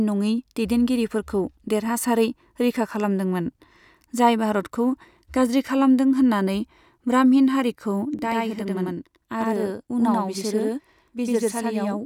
नंङै दैदेनगिरिफोरखौ देरहासारै रैखा खालामदोंमोन, जाय भारतखौ गाज्रि खालामदों होननानै ब्राह्मिन हारिखौ दाय होदोंमोन आरो उनाव बिसोरो बिजिरसालियाव